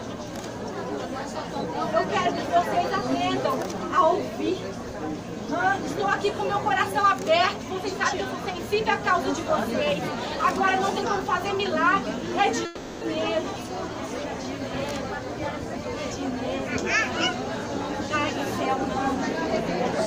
Eu quero que vocês estou aqui com meu coração aberto, vocês sabem que eu sou sensível à causa de vocês. Agora não tem como fazer milagre, é dinheiro. É dinheiro. é dinheiro Ai, do céu, não.